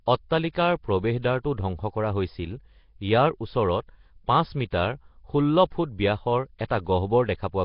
অট্টালিকাৰ প্ৰৱেশদ্বাৰটো ধ্বংস কৰা হৈছিল; ইয়াৰ ওচৰত পাঁচ মিটাৰ (১৬ ফুট) ব্যাসৰ এটা গহ্বৰ দেখা পোৱা